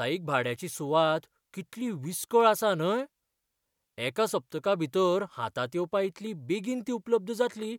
भाड्याची सुवात कितली विसकळ आसा न्हय? एका सप्तका भितर हातांत येवपा इतली बेगीन ती उपलब्ध जातली